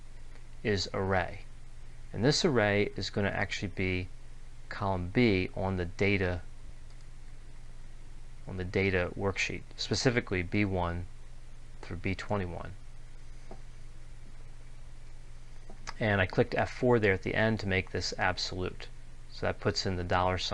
is array. And this array is going to actually be column B on the data on the data worksheet, specifically B1 through B21. And I clicked F4 there at the end to make this absolute. So that puts in the dollar